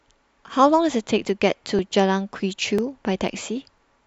How Long Does IT Take to get to Jalan Quee Chew By Taxi